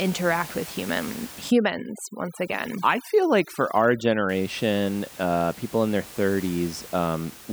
interact with human humans once again. I feel like for our generation, uh, people in their 30s, um,